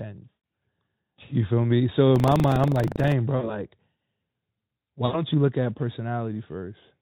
tens. You feel me? So in my mind, I'm like, dang, bro, like, why don't you look at personality first?